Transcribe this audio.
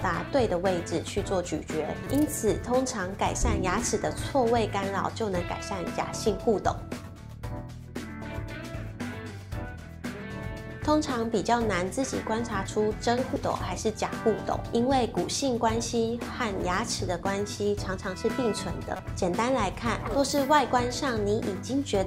达对的位置去做咀嚼，因此通常改善牙齿的错位干扰，就能改善假性互动。通常比较难自己观察出真护斗还是假护斗，因为骨性关系和牙齿的关系常常是并存的。简单来看，若是外观上你已经觉